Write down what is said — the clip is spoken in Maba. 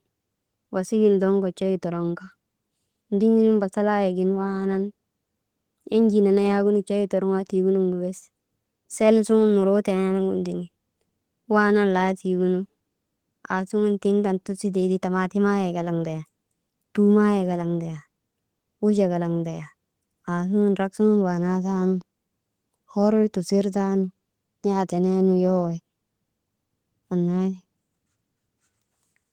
wasigin ndoŋka coy toroŋka, ndiŋirin kasalaayegin waanan enjii nenee yak coy torŋootigunuŋgu bes sel suŋun muruu teneenuŋgu ndenin waanan laa tiigunu aasuŋun tiŋkan tusitee ti tamaatimaayek kalak ndayan, tuumayek kalak ndayan wujak kalak ndayan, aasuŋun drak suŋun baanaa taanu hor tusir taanu n̰aa tenen yowooti annaa ti.